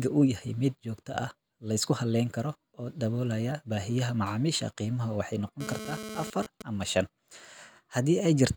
biyaha ayaa joogto ah, taasoo sahleysa in si fudud loo helo biyo marka loo baahdo. Si